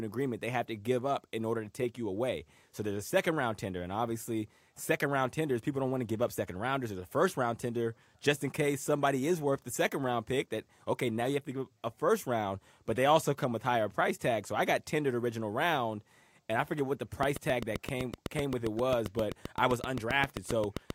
an agreement, they have to give up in order to take you away. So there's a second round tender, and obviously, second round tenders, people don't want to give up second rounders. There's a first round tender just in case somebody is worth the second round pick that, okay, now you have to give a first round, but they also come with higher price tags. So I got tendered original round, and I forget what the price tag that came came with it was, but I was undrafted. So